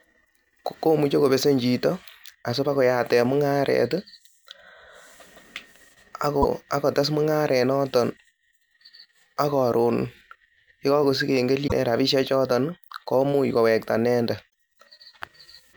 komuche kobesen chito asibakoyaten mung'aret ak kotes mung'aranoton ak koron ye kagosigen kelchin en rabishek choton komuch kowekta inendet.